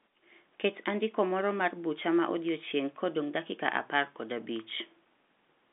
Ket andiko moro mar bucha ma odiechieng' kodong' dakika apar kod abich.